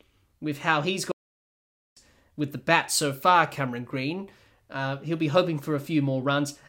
with how he's gone with the bat so far, Cameron Green. Uh, he'll be hoping for a few more runs.